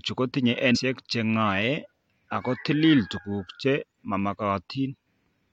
kotinye enzaimishek che ng'ae ako tilil tukuk che makomagatin.